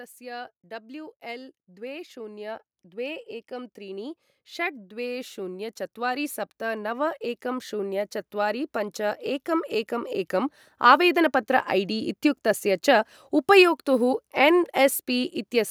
W L द्वे शून्य द्वे एकं त्रीणि षट् द्वे शून्य चत्वारि सप्त नव एकं शून्य चत्वारि पञ्च एकं एकं एकं आवेदनपत्र ऐडी इत्युक्तस्य च उपयोक्तुः एन्.एस्.पी.इत्यस्मिन्